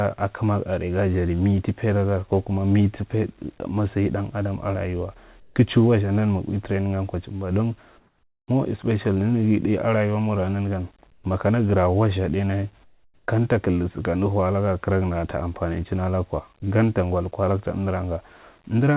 a kanag are jada mi ta paidadar kuma mi ta pai, masayin ɗan adam a rayuwa. Kig chu wastha ndan mig ui training gan kwa chimba. Don more especially nanaga ɗai a rayawar mu ra nanagan makana gara wastha ɗai nya kawta kaidi sa kamda hau a laga akwa. Kam nara amtachinga alag kwa, gan ta ngwa lukwa lag ta amdara nga. amdara